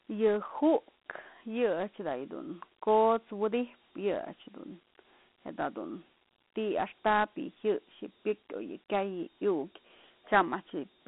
Yë ju'uk yë a'ax da yëdun ko'ots widyjpë yë a'ax dun je'e da dun ti'i äxtapy jë jyëx je'e pyëk o yë kyay yë iukë, tyam a'ax yë